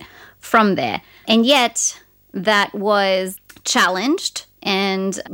from there. And yet that was challenged and